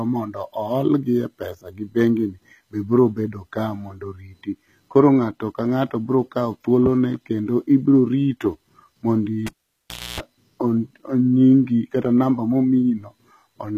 mondo oholgi e pesa gi bengi be biro bedo ka mondo oriti. Koro ng'ato ka ng'ato brokawo thuolone kendo ibrorito mondine nyingi kata namba momiyino